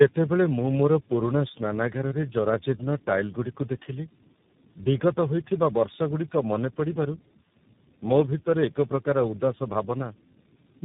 ଯେତେବେଳେ ମୁଁ ମୋର ପୁରୁଣା ସ୍ନାନାଗାରରେ ଜରାଜୀର୍ଣ୍ଣ ଟାଇଲଗୁଡ଼ିକୁ ଦେଖିଲି, ବିଗତ ହୋଇଥିବା ବର୍ଷଗୁଡ଼ିକ ମନେ ପଡ଼ିବାରୁ, ମୋ ଭିତରେ ଏକ ପ୍ରକାର ଉଦାସ ଭାବନା